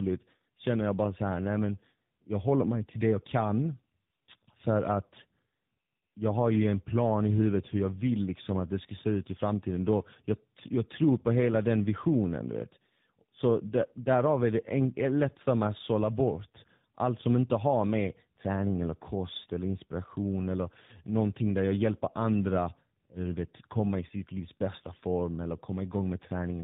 känner jag bara så här, nej men jag håller mig till det jag kan, för att jag har ju en plan i huvudet hur jag vill liksom att det ska se ut i framtiden. Då, jag, jag tror på hela den visionen, du vet. Så därav är det en, är lätt för mig att sålla bort allt som inte har med träning eller kost eller inspiration eller någonting där jag hjälper andra eh, du vet, komma i sitt livs bästa form eller komma igång med träningen,